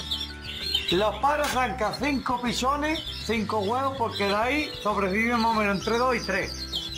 Los paros sacan cinco pichones, cinco huevos, porque de ahí sobreviven más o menos entre dos y 3.